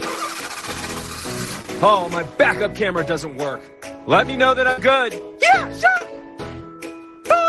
Oh, my backup camera doesn't work. Let me know that I'm good.